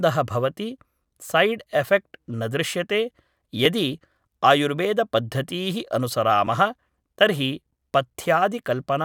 भवति side effect न दृश्यते यदि आयुर्वेदपद्धतीः अनुसरामः तर्हि पथ्यादिकल्पना